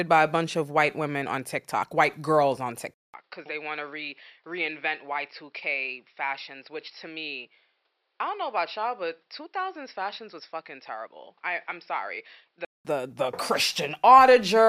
by a bunch of white women on TikTok, white girls on TikTok, because they want to re reinvent Y2K fashions, which to me, I don't know about y'all, but 2000s fashions was fucking terrible. I, I'm sorry. The the the Christian Audigier,